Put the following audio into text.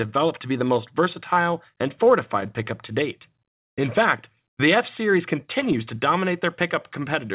developed to be the most versatile and fortified pickup to date. In fact, the F Series continues to dominate their pickup competitors